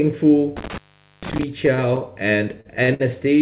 Foo Chiow and Anastasia